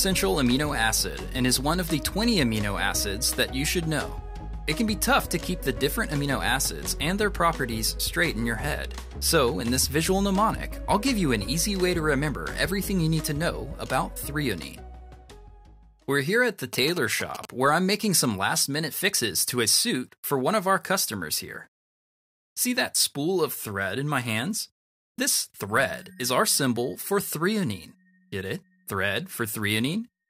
essential amino acid and is one of the 20 amino acids that you should know. It can be tough to keep the different amino acids and their properties straight in your head. So in this visual mnemonic, I'll give you an easy way to remember everything you need to know about threonine. We're here at the tailor shop where I'm making some last minute fixes to a suit for one of our customers here. See that spool of thread in my hands? This thread is our symbol for threonine. Get it? Thread for threonine?